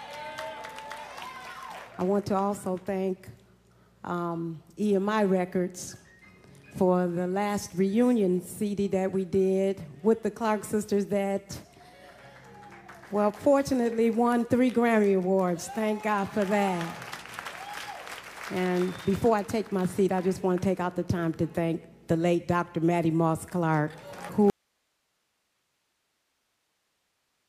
I want to also thank um, EMI Records for the last reunion CD that we did with the Clark sisters that, well, fortunately won three Grammy Awards. Thank God for that. And before I take my seat, I just want to take out the time to thank the late Dr. Mattie Moss Clark, who